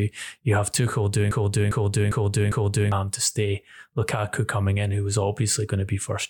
you, you have Tuchel doing Abraham to stay. Lukaku coming in, who was obviously going to be first